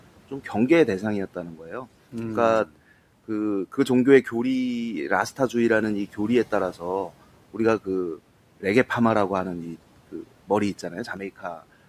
좀 경계의 대상이었다는 거예요. 그러니까 음. 그, 그 종교의 교리, 라스타주의라는 이 교리에 따라서 우리가 그 레게 파마라고 하는 이 그 머리 있잖아요. 자메이카